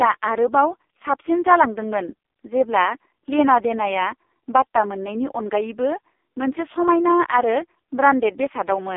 आरोबाव साबसिन जालांदोंमोन जेब्ला लेना देनाया बाट्टा मोन्नायनि अनगायैबो मोनसे समायना आरो ब्रान्डेद बेसादावमोन।